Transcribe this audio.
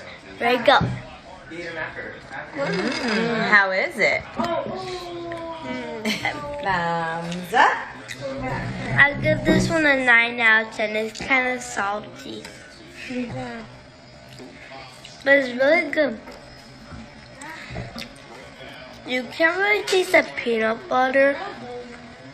Ready, go. Mm, how is it? Mm. Thumbs up. I give this one a 9 out of 10. It's kind of salty. but it's really good. You can't really taste the peanut butter.